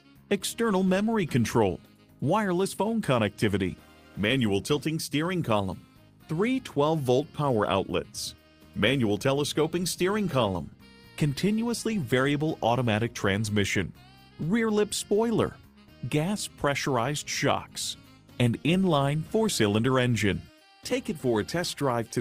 External memory control, wireless phone connectivity, manual tilting steering column, three 12-volt power outlets, manual telescoping steering column, continuously variable automatic transmission, rear lip spoiler, gas pressurized shocks, and inline four-cylinder engine. Take it for a test drive